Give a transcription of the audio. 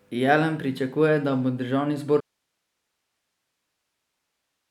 Jelen pričakuje, da jih bo državni zbor